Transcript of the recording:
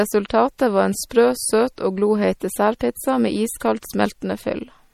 Resultatet var en sprø, søt og gloheit dessertpizza med iskaldt, smeltende fyll.